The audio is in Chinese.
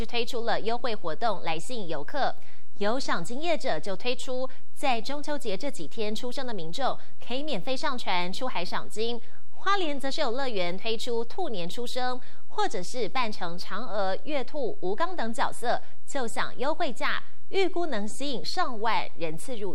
推出了优惠活动来吸引游客。有赏金业者就推出，在中秋节这几天出生的民众可以免费上船出海赏金。花莲则是有乐园推出兔年出生，或者是扮成嫦娥、月兔、吴刚等角色，就享优惠价，预估能吸引上万人次入